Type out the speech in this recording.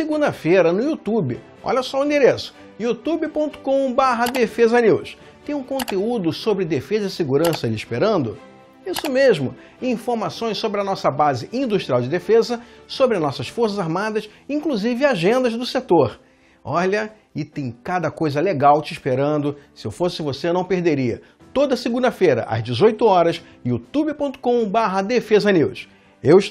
segunda-feira no YouTube, olha só o endereço, youtube.com.br Defesa News, tem um conteúdo sobre defesa e segurança lhe esperando? Isso mesmo, informações sobre a nossa base industrial de defesa, sobre nossas Forças Armadas, inclusive agendas do setor. Olha, e tem cada coisa legal te esperando. Se eu fosse você, eu não perderia. Toda segunda-feira, às 18 horas, youtube.com/defesa news. Eu estou